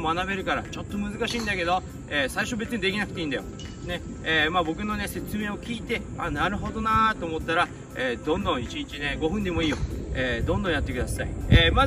学べるからちょっと難しいんだけど、えー、最初別にできなくていいんだよねえー、まあ、僕の、ね、説明を聞いてあなるほどなと思ったら、えー、どんどん1日、ね、5分でもいいよ、えー、どんどんやってください、えま